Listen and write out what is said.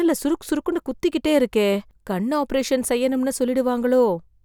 சுருக் சுருக்குன்னு குத்திக்கிட்டே இருக்கே.... கண் ஆப்ரேஷன் செய்யணும்னு சொல்லிடுவாங்களோ...